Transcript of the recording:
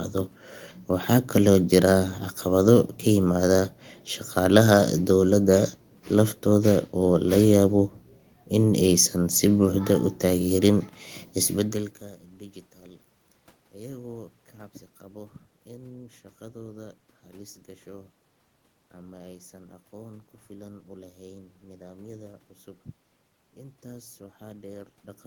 xado. Waxaa kaloo jira caqabado ka yimaada shaqaalaha dowladda laftooda oo laga yaabo in aysan si buuxda u taageerin isbeddelka digital, iyagoo ka cabsi qaba in shaqadooda halis gasho ama aysan aqoon ku filan u lahayn nidaamyada cusub. Intaas waxaa dheer,